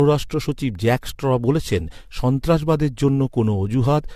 পররাষ্ট্র সচিব Jack Straw বলেছেন, "সন্ত্রাসবাদের জন্য কোনও অজুহাত,